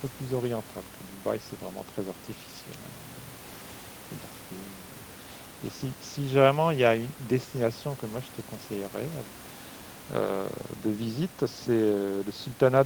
peu plus oriental que Dubaï, c'est vraiment très artificiel. hein. Faut dire ce qui est. euh. Et si, si vraiment il y a une destination que moi je te conseillerais euh, de visite, c'est euh, le Sultanat